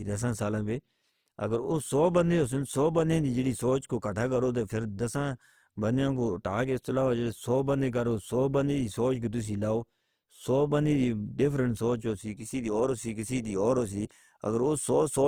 رسن سالم ہے۔ اگر اوہ سو بندے اسن سو بندے دی جدی سوچ کو کٹھا کرو تو پھر دسہ بندیاں کو اٹھا کے اس طرح اوہ سو بندے کرو۔ سو بندے دی سوچ کو تسی لاؤ، سو بندے دی ڈیفرن سوچ ہو سی، کسی دی اور ہو سی، کسی دی اور ہو سی۔ اگر اوہ سو سوچ